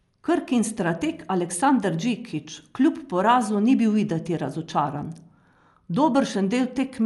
Krkin strateg Aleksandar Džikić kljub porazu ni bil videti razočaran: "Dobršen del tekme